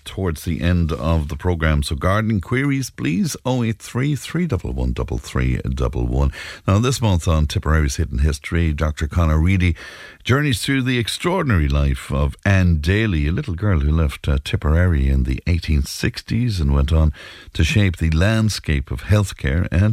towards the end of the programme. So, gardening queries, please 083 311 Now, this month on Tipperary's Hidden History, Dr. Conor Reidy journeys through the extraordinary life of Anne Daly, a little girl who left uh, Tipperary in the 1860s and went on to shape the landscape of healthcare and